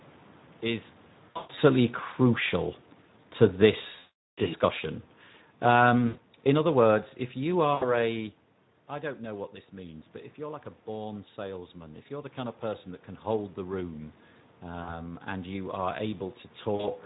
is utterly crucial to this discussion. Um, in other words, if you are a I don't know what this means, but if you're like a born salesman, if you're the kind of person that can hold the room um, and you are able to talk,